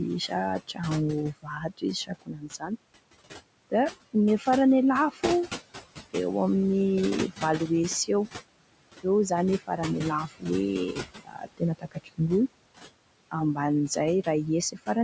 sa tragno vato izy sa akonan'izany da gne farane lafo eo amin'ny valo hesy eo eo zany e tena lafo da tena takatrin'olo ambanin'izay ray hesy e farane